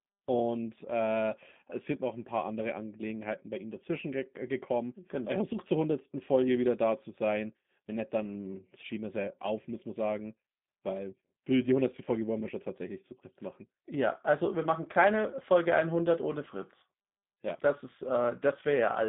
Und äh, es sind noch ein paar andere Angelegenheiten bei ihm dazwischen ge äh, gekommen. Genau. Er versucht zur hundertsten Folge wieder da zu sein. Wenn nicht, dann schieben wir es ja auf, müssen wir sagen. Weil die hundertste Folge wollen wir schon tatsächlich zu dritt machen. Ja, also wir machen keine Folge 100 ohne Fritz. Ja. Das ist, äh, das wäre ja